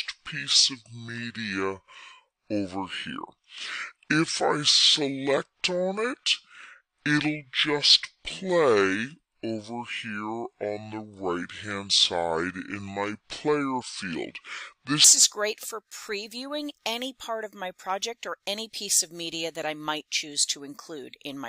piece of media over here. If I select on it, it'll just play over here on the right-hand side in my player field. This is great for previewing any part of my project or any piece of media that I might choose to include in my